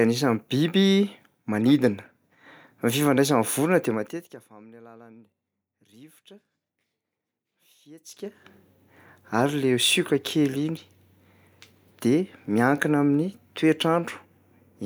anisan'ny biby manidina. Ny fifandraisan'ny vorona de matetika avy amin'ny alalan'ny rivotra, fihetsika ary le sioka kely iny. De miankina amin'ny toetr'andro